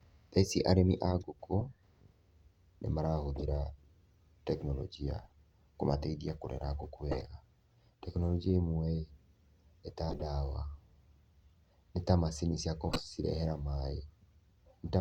Thaa ici arĩmi a ngũkũ nĩmarahũthĩra tekinoronjĩa kũmateithia kũrera ngũkũ wega. Tekinoronjĩa imwe ĩ, nĩ ta ndawa, nĩ ta macini cia kũcirehera maĩ, nĩ ta